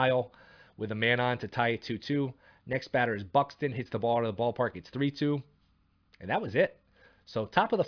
mile with a man on to tie it 2-2. Next batter is Buxton, hits the ball out of the ballpark. It's 3-2. And that was it. So top of the